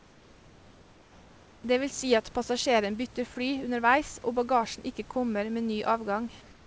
Det vil si at passasjeren bytter fly underveis og bagasjen ikke kommer med ny avgang.